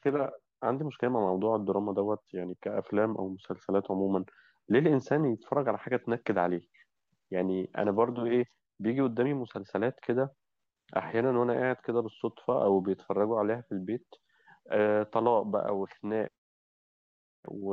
مشكله عندي مشكله مع موضوع الدراما دوت يعني كافلام او مسلسلات عموما ليه الانسان يتفرج على حاجه تنكد عليه يعني انا برضو ايه بيجي قدامي مسلسلات كده احيانا وانا قاعد كده بالصدفه او بيتفرجوا عليها في البيت آه طلاق بقى وخناق